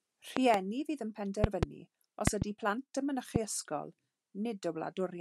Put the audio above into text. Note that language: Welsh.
Rhieni fydd yn penderfynu os ydi plant yn mynychu ysgol, nid y wladwriaeth.